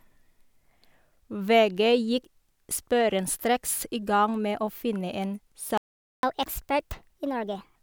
VG gikk sporenstreks i gang med å finne en sauekspert i Norge.